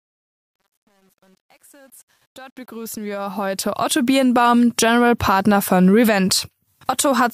Rubrik Investments und Exits. Dort begrüßen wir heute Otto Birnbaum, General Partner von Revent. Otto hat